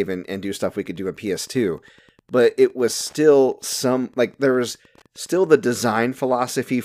and, and do stuff we could do on PS2. But it was still some like there was still the design philosophy